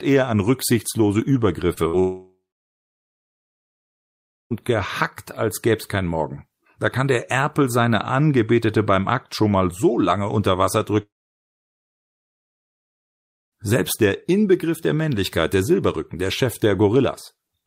eher an rücksichtslose Übergriffe und gehackt, als gäb's kein Morgen. Da kann der Erpel seine Angebetete beim Akt schon mal so lange unter Wasser drücken, Selbst der Inbegriff der Männlichkeit, der Silberrücken, der Chef der Gorillas,